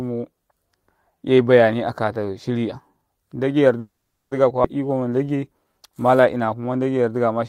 a yai bayanai aka shiri 'yam, n ɗ age yar ɗ ikaya kuwa iko ma n ɗ age maliana